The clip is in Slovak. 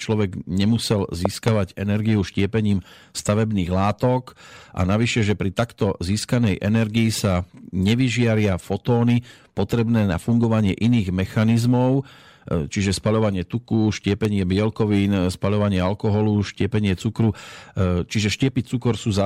človek nemusel získavať energiu štiepením stavebných látok a navyše, že pri takto získanej energii sa nevyžiaria fotóny potrebné na fungovanie iných mechanizmov, E, čiže spaľovanie tuku, štiepenie bielkovín, e, spaľovanie alkoholu, štiepenie cukru. E, čiže štiepiť cukor sú